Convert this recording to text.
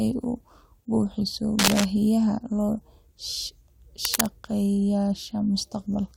ay u buuxiso baahiyaha loo shaqeeyayaasha mustaqbalka.